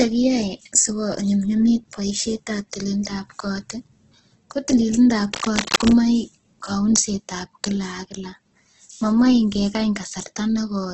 chekiyoe sikonyumnyumit boishetab tililindab koot ko tililindab koot komoe lounsetab kila ak kila, momoe ngekany kasarta nekoi